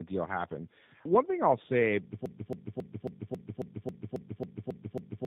deal happen. One thing I'll say before third